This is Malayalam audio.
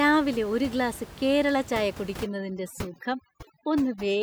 രാവിലെ ഒരു ഗ്ലാസ് കേരള ചായ കുടിക്കുന്നതിന്‍റെ സുഖം ഒന്ന്